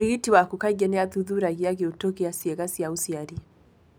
Mũrigiti waku kaingĩ nĩ athuthuragia gĩũtũ kĩa ciega cia ũciari.